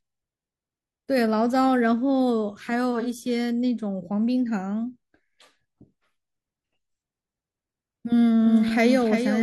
对，醪糟，然后还有一些那种黄冰糖。嗯，还有我想想